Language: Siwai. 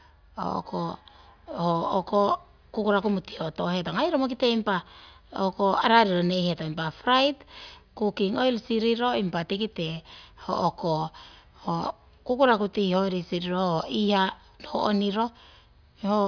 ho kukuraku mutihotohetong tikite impa arariro neihetong. impa fried kuking oil siriro impa tikite ho kukuraku tii siriro iihaa ngoiro, ho